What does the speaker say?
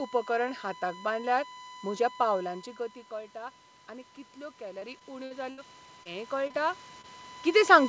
उपकरण हाताक बांदल्यार म्हज्या पावलांची गती कळटा आनी कितल्यो कॅलरी उण्यो जाल्यो तेंय कळटा? कितें सांगता